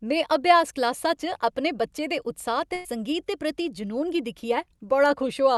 में अभ्यास क्लासा च अपने बच्चे दे उत्साह ते संगीत दे प्रति जुनून गी दिक्खियै बड़ा खुश होआ